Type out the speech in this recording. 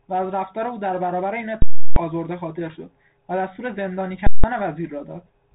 و از رفتار او در برابر این اتفاق آزرده خاطر شد و دستور زندانی کردن وزیر را داد